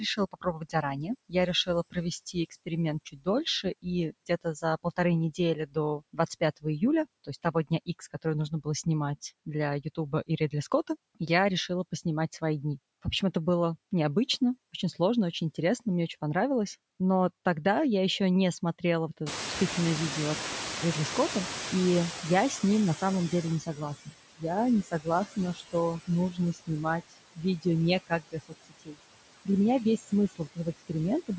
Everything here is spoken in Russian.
решила попробовать заранее. Я решила провести эксперимент чуть дольше, и где-то за полторы недели до 25 июля, то есть того дня X, который нужно было снимать для Ютуба и Ридли Скотта, я решила поснимать свои дни. В общем, это было необычно, очень сложно, очень интересно, мне очень понравилось. Но тогда я еще не смотрела вот это вступительное видео от Ридли Скотта, и я с ним на самом деле не согласна. Я не согласна, что нужно снимать видео не как для соцсетей. Для меня весь смысл вот этого эксперимента